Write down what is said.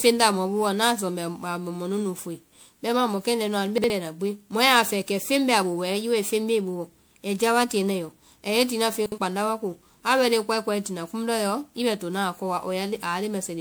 feŋ nda mɔ booɔ ŋna a sɔ mbɛ mɔ mu fue, bɛmaã mɔkɛndɛ́ nu anu bee bɛna gbi, mɔɛ a fɛɛ kɛ feŋ bɛ a boo wɛɛ i wae feŋ bee i boo, ai já wa tíe i yɔ, a ye i tina feŋ kpánda wa ko, a ready koe koa i tina kimu lɔɔ yɔ i bɛ tona a kɔ wa ɔɔ aa leŋmɛsɛ